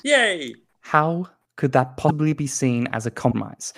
Yay! How could that possibly be seen as a compromise?